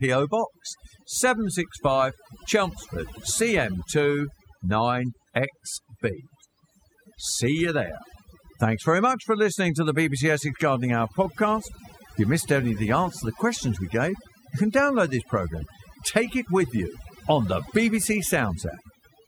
P.O. Box 765 Chelmsford, CM2 9XB. See you there. Thanks very much for listening to the BBC Essex Gardening Hour podcast. If you missed any of the answers to the questions we gave, you can download this programme. Take it with you on the BBC Sounds app.